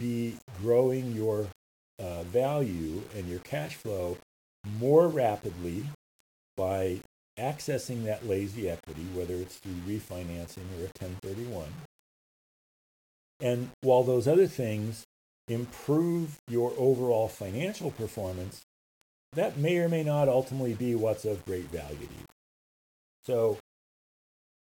be growing your uh, value and your cash flow more rapidly by accessing that lazy equity, whether it's through refinancing or a 1031. And while those other things improve your overall financial performance, that may or may not ultimately be what's of great value to you. So,